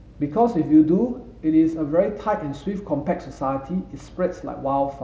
because if you do it is a very tight and swift compact society it's spreads like wild